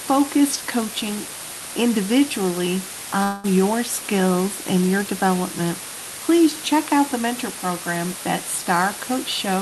focused coaching individually on your skills and your development, please check out the mentor program at starcoachshow.com